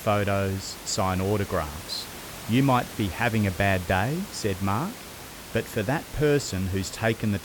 photos, sign autographs. You might be having a bad day, said Mark, but for that person who's taken the